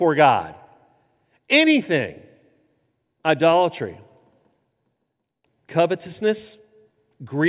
God. Anything. Idolatry. Covetousness,